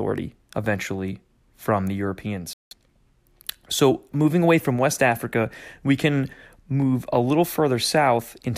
authority eventually from the Europeans. So, moving away from West Africa, we can move a little further south into